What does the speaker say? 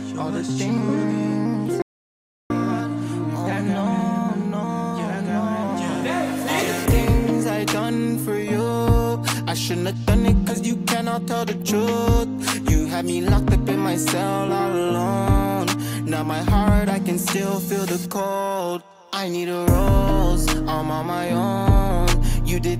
the things done. Oh no, no, no. All the things I done for you, I shouldn't have done it cause you cannot tell the truth. You had me locked up in my cell all alone. Now my heart, I can still feel the cold. I need a rose.